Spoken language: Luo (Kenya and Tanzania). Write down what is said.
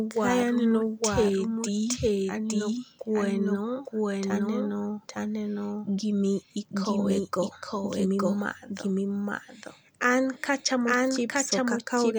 Kae aneno waru motedi ,aneno gweno to aneno gimikowego gimimatho, an kachamo chips